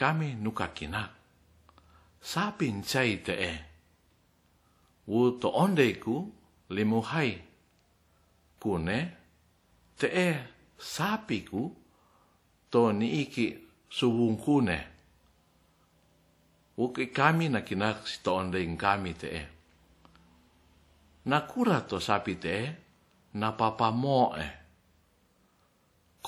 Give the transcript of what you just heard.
wi'kami nuka kena sapi saite'e wuto'ondeiku limuhai ku'ne te'e sapi ku toni'iki suwungkune wukikami nakinas stondeingkami te'e nakura sapi te'e napapa mo'e